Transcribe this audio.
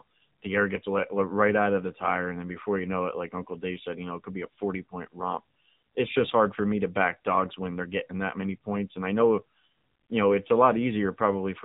the air gets let, let right out of the tire and then before you know it like uncle dave said you know it could be a 40 point romp it's just hard for me to back dogs when they're getting that many points and i know you know, it's a lot easier probably for